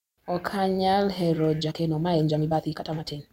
ok anyal hero jakeno ma en jamibadhi kata matin